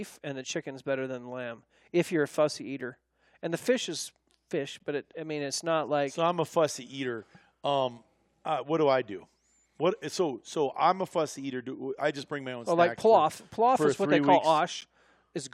beef, and the chicken is better than lamb if you're a fussy eater. And the fish is fish, but it, I mean, it's not like. So I'm a fussy eater. Um, uh, what do I do? What so so I'm a fussy eater. Do I just bring my own? Oh, like plof Plov is what they weeks. call osh. Is